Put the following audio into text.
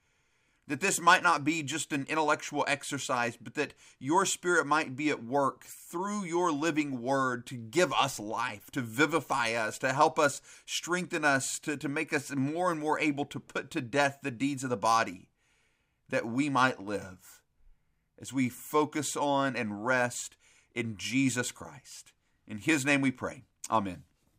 That this might not be just an intellectual exercise, but that your spirit might be at work through your living word to give us life, to vivify us, to help us, strengthen us, to, to make us more and more able to put to death the deeds of the body, that we might live as we focus on and rest in Jesus Christ. In his name we pray. Amen.